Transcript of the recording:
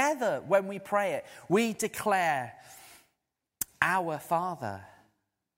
Together, when we pray it, we declare, Our Father,